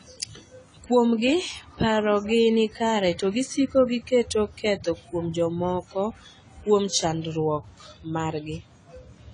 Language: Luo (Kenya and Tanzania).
Kuomgi, paro gi ni kare to gisiko giketo ketho kuom jomoko kuom chandruok margi